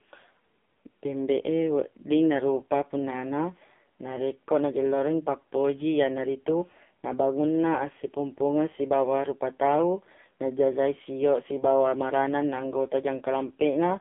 Bembeq e wedding na rupa punnana narekko najellorengngi pappoji iyanaritu nabangunna assipumpungeng sibawa rupa tau najaga i sio sibawa maranang na anggota jangka lampeq na